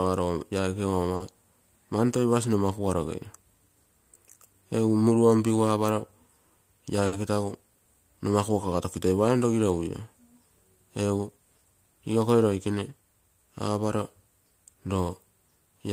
aga roo ia aikego ama manitoipasi numakuga rogei, egu muruon pigu aparo ro tagu ia aike numakuga kaga tokitoipaine numakuga rogiro ui. Egu lokoi loikene aparo roo ia